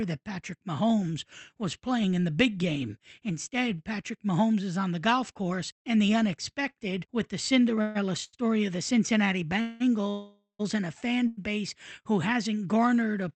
that Patrick Mahomes was playing in the big game. Instead, Patrick Mahomes is on the golf course and the unexpected with the Cinderella story of the Cincinnati Bengals and a fan base who hasn't garnered a